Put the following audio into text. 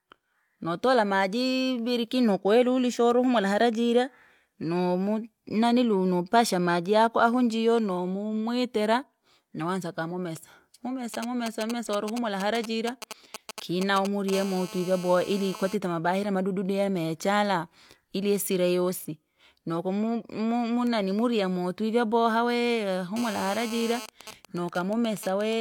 notwala maji! Biriki nokuelusho uri humula hara jira, nomu nanelu nupasha maji yaku ahu njiyo, nomwitira, noanza kamumesa, mumesa mumesa mesa oluhumula harajira. Kinamuriye motwi vyaboha ili kwatite mabahira madudidudi yene yachala! Ili yasire yosi, nokamu mu- munni murya motwi vyaboha wee yahumula harajirya, nokamumesa wee